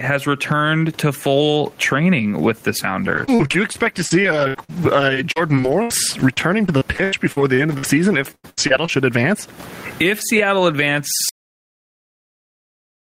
has returned to full training with the Sounders. Ooh, do you expect to see a, a Jordan Morris returning to the pitch before the end of the season if Seattle should advance? If Seattle advance,